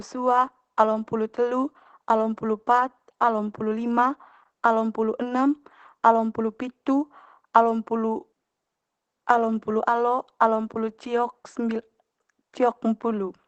sua alompulu telu alompulu pat alompulu lima alompulu enem alompulu pitu alompulu alompulu alo alompulu ciok ciokmpulu.